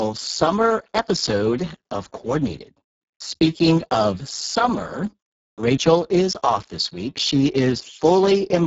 summer episode of Coordinated. Speaking of summer, Rachel is off this week. She is fully